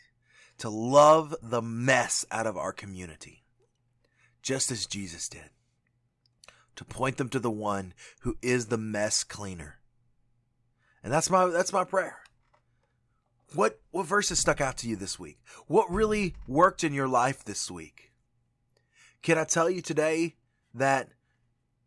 to love the mess out of our community, just as Jesus did, to point them to the one who is the mess cleaner. And that's my, that's my prayer. What what verses stuck out to you this week? What really worked in your life this week? Can I tell you today that